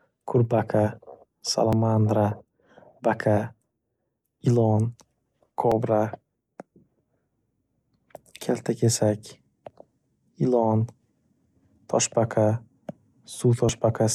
kurbaqa, salamandra, baqa, ilon, kobra, keltakesak, ilon, toshbaqa, suv toshbaqasi.